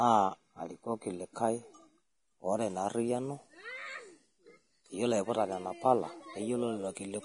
enaa arikoki olikae oata ina arriyiano oyiolo aiputa nena pala neyiolo lelo kililku